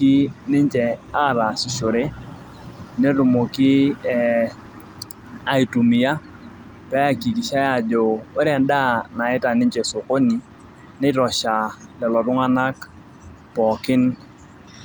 ninche ataasishore netumoki ee aitumia neyakikishae aajo ore edaa naita ninche sokoni neitosha lelo tunganak pookin